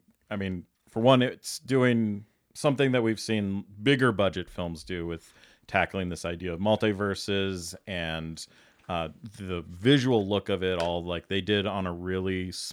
I mean, for one, it's doing something that we've seen bigger budget films do with tackling this idea of multiverses and uh, the visual look of it all. Like they did on a really